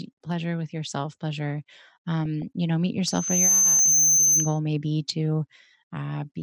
pleasure with yourself pleasure. Um, you know, meet yourself where you're at. I know the end goal may be to uh,